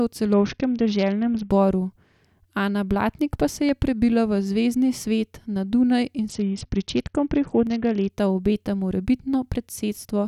v celovškem deželnem zboru, Ana Blatnik pa se je prebila v zvezni svet na Dunaj in se ji s pričetkom prihodnjega leta obeta morebitno predsedstvo